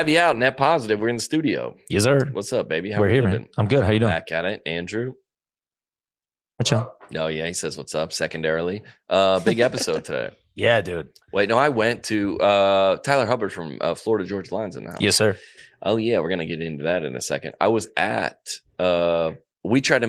you out. Net positive. We're in the studio. Yes, sir. What's up, baby? How We're here, living? man. I'm good. How you doing? Back at it, Andrew. What's up? No, oh, yeah, he says what's up. Secondarily, uh, big episode today. yeah, dude. Wait, no, I went to uh, Tyler Hubbard from uh, Florida Georgia Line's in the house. Yes, sir. Oh yeah, we're gonna get into that in a second. I was at. Uh, we tried to